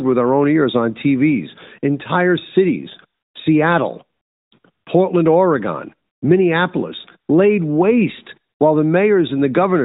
with our own ears on TVs. Entire cities, Seattle, Portland, Oregon, Minneapolis, laid waste while the mayors and the governors